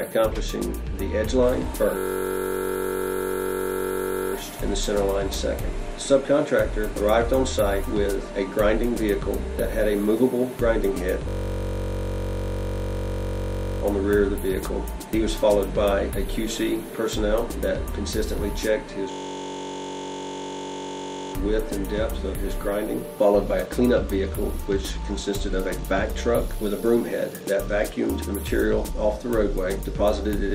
accomplishing the edge line first and the center line second. The subcontractor arrived on site with a grinding vehicle that had a movable grinding head on the rear of the vehicle. He was followed by a QC personnel that consistently checked his width and depth of his grinding, followed by a cleanup vehicle which consisted of a back truck with a broom head that vacuumed the material off the roadway, deposited it